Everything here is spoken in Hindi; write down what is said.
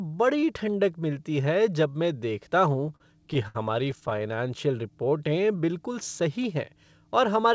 बड़ी ठंडक मिलती है जब मैं देखता हूँ कि हमारी फ़ाइनेंशियल रिपोर्टें बिलकुल सही हैं और हमारे